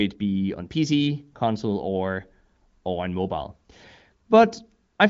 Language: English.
it be on PC, console, or or on mobile. But I